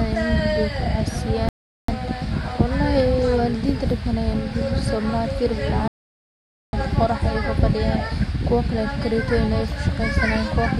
nadan inay ku casiyan, walhi walidinta wax walbo ayay usamynayin hada qoraxda ayay fafadiyan, kuwa kle gartoyinka ka shaqasanayin gari